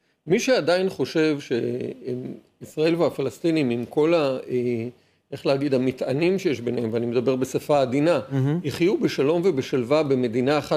מי שעדיין חושב שישראל והפלסטינים, עם כל ה... אה, איך להגיד, המטענים שיש ביניהם, ואני מדבר בשפה עדינה, mm-hmm. יחיו בשלום ובשלווה במדינה אחת